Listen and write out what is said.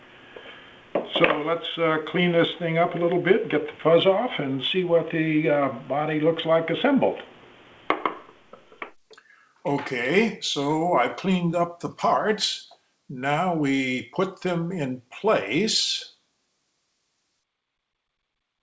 So let's uh, clean this thing up a little bit, get the fuzz off, and see what the uh, body looks like assembled. Okay, so I've cleaned up the parts. Now we put them in place.